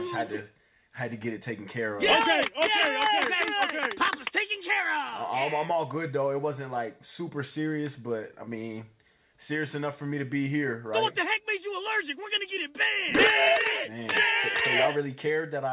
just had to had to get it taken care of. Yeah. Okay, okay, yeah, okay, okay, okay, okay. Papa's taken care of. I'm, uh, I'm all good though. It wasn't like super serious, but I mean serious enough for me to be here, right? So what the heck made you allergic? We're gonna get it banned. Banned it! really cared that I